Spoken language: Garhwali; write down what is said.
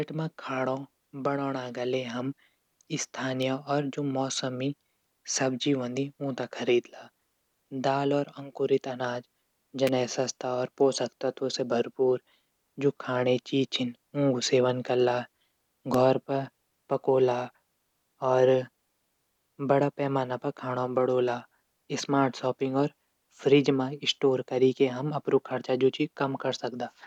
मा हम खाणू बणौंणा गले हम स्थानीय और मौसमी सब्जी हूंदी ऊंथैई खरीदला दाल और अंकुरित अनाज जनई सस्ता और अंकुरित अनाज पोषक तत्व से भरपूर जू खाणा चीज छन ऊंक सेवन कला। घौर पर पकौला। और बडा पैमाना पर खाणू बणौला। स्मार्ट सौपिंग और फ्रीज मा स्टोर कैरी की हम अपड खर्च कम कै सकदा।